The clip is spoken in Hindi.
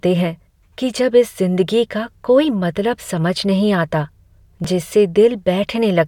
हैं कि जब इस जिंदगी का कोई मतलब समझ नहीं आता, जिससे दिल बैठने